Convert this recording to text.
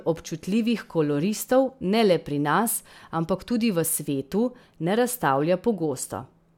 občutljivih koloristov ne le pri nas, ampak tudi v svetu, ne razstavlja pogosto.